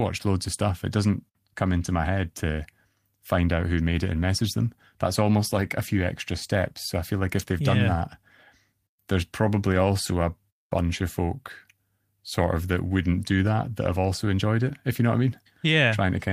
watched loads of stuff, it doesn't come into my head to find out who made it and message them. That's almost like a few extra steps. So I feel like if they've done yeah. that, there's probably also a bunch of folk sort of that wouldn't do that that have also enjoyed it, if you know what I mean. Yeah. Trying to kind